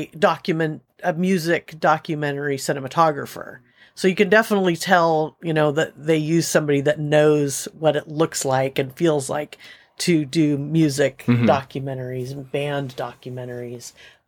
document a music documentary cinematographer. So you can definitely tell, you know, that they use somebody that knows what it looks like and feels like to do music mm-hmm. documentaries and band documentaries.